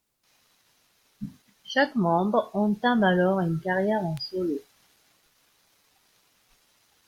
Chaque membre entame alors une carrière en solo.